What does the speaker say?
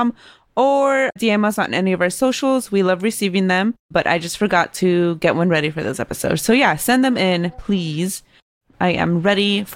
or DM us on any of our socials. We love receiving them, but I just forgot to get one ready for this episode. So, yeah, send them in, please. I am ready for